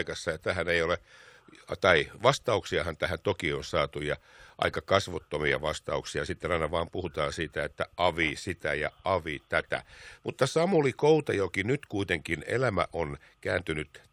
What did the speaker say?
paikassa ja tähän ei ole, tai vastauksiahan tähän toki on saatu ja aika kasvottomia vastauksia. Sitten aina vaan puhutaan siitä, että avi sitä ja avi tätä. Mutta Samuli Koutajoki, nyt kuitenkin elämä on kääntynyt